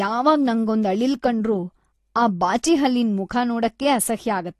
ಯಾವಾಗ್ ನಂಗೊಂದ್ ಅಳಿಲ್‌ ಕಂಡ್ರೂ ಆ ಬಾಚಿಹಲ್ಲಿನ್‌ ಮುಖ ನೋಡಕ್ಕೇ ಅಸಹ್ಯ ಆಗತ್ತೆ.